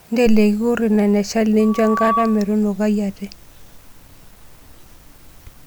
Nteleiki irkurt ine neshal nincho enkata metunukai ate.